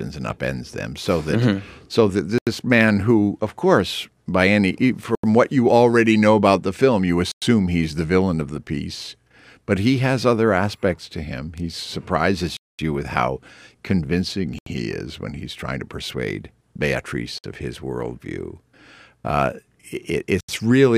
and upends them so that mm-hmm. so that this man who of course by any from what you already know about the film you assume he's the villain of the piece but he has other aspects to him he surprises you with how convincing he is when he's trying to persuade beatriz of his worldview uh, it, it's really